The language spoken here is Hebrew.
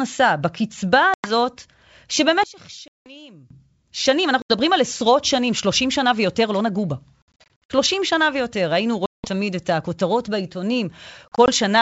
הכנסה, בקצבה הזאת, שבמשך שנים, שנים, אנחנו מדברים על עשרות שנים, 30 שנה ויותר, לא נגעו בה. 30 שנה ויותר, היינו רואים תמיד את הכותרות בעיתונים, כל שנה,